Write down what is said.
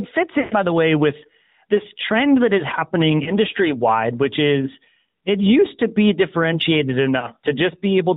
fits by the way, with this trend that is happening industry wide, which is it used to be differentiated enough to just be able